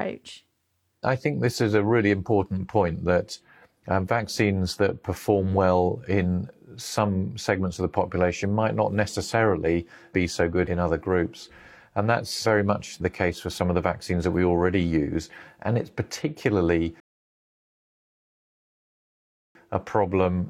approach? I think this is a really important point that um, vaccines that perform well in some segments of the population might not necessarily be so good in other groups. And that's very much the case for some of the vaccines that we already use. And it's particularly a problem